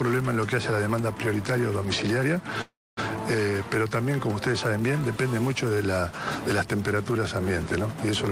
problema en lo que hace la demanda prioritaria o domiciliaria, eh, pero también, como ustedes saben bien, depende mucho de, las temperaturas ambiente, ¿no? y eso